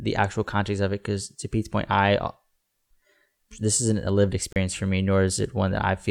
the actual context of it because to Pete's point, I uh, this isn't a lived experience for me, nor is it one that I